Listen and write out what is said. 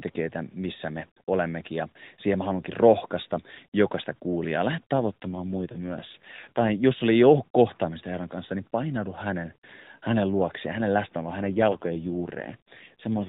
missä me olemmekin. Ja siihen mä haluankin rohkaista jokaista kuulijaa. Lähde tavoittamaan muita myös. Tai jos sulla ei ole kohtaamista Herran kanssa, niin painaudu hänen, hänen luokseen, hänen läsnäoloon, hänen jalkojen juureen. Semmoisella